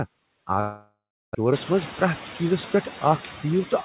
از stores منٛز پرٛیتھ چیزس پیٹھ اکھ ہییو٘ تہٕ